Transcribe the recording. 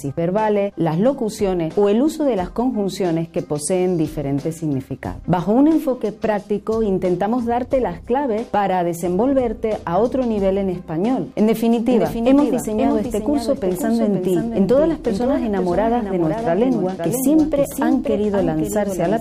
verbales, las locuciones o el uso de las conjunciones que poseen diferentes significados. Bajo un enfoque práctico intentamos darte las claves para desenvolverte a otro nivel en español. En definitiva, hemos diseñado este curso pensando en ti, en todas las personas enamoradas de nuestra lengua que siempre han querido lanzar a la